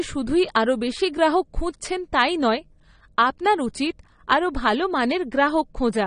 শুধুই আরও বেশি গ্রাহক খুঁজছেন তাই নয়, আপনার উচিত আরও ভালো মানের গ্রাহক খোঁজা।